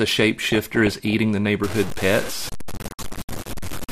a shapeshifter is eating the neighborhood pets?